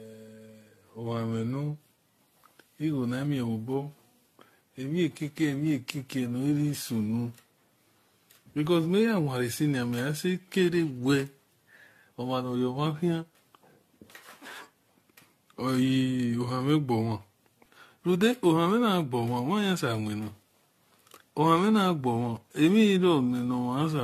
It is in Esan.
ohimina aguo namiobo amikake amikake noresunu because meyeweresina memasekarewe omana yomahi oyehnmegaun uda ohnmenagovn omayesewena ohamenagavn amiornamahiseu